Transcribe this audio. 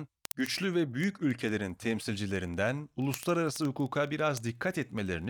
güçlü ve büyük ülkelerin temsilcilerinden uluslararası hukuka biraz dikkat etmelerini